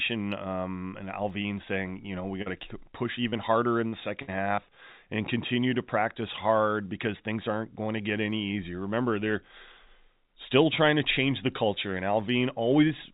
Um, and Allvin saying, you know, we got to push even harder in the second half and continue to practice hard because things aren't going to get any easier. Remember, they're still trying to change the culture. And Allvin always